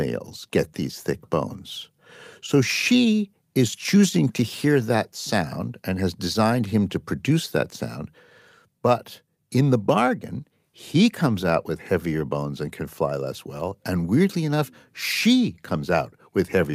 males get these thick bones. So she is choosing to hear that sound and has designed him to produce that sound. But in the bargain, he comes out with heavier bones and can fly less well. And weirdly enough, she comes out with heavier